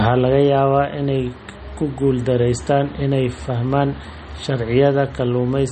Waxaa laga yaabaa inay ku guuldareystaan ??inay fahmaan sharciyada kalluumeysiga